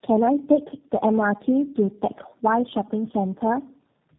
Can I Take The M R T to Teck Whye Shopping Centre